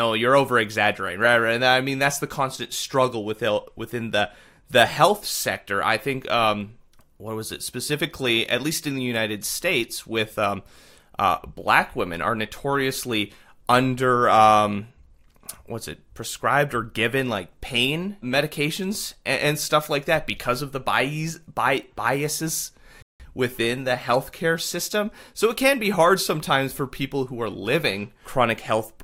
no, you're over exaggerating, right, right? And I mean, that's the constant struggle within within the the health sector. I think, um, what was it specifically? At least in the United States, with um, uh, black women are notoriously under um, what's it prescribed or given like pain medications and, and stuff like that because of the bias, bi- biases within the healthcare system. So it can be hard sometimes for people who are living chronic health